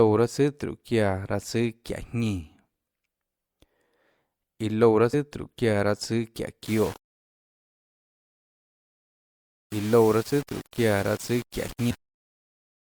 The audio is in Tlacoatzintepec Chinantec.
loúã raâ tsùàtróhå çiáã tsùâ çiáhå jñínã, iã loúã raâ tsùàtróhå çiáã tsùâ çiáhå çioè, iã loúã raâ tsùàtróhå çiáã tsùâ çiáhå jñánã,